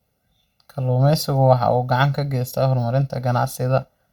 Kalluumaysigu waxa uu gacan ka geystaa horumarinta ganacsiga